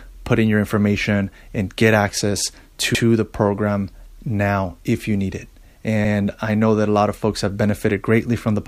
put in your information, and get access to the program now if you need it. And I know that a lot of folks have benefited greatly from the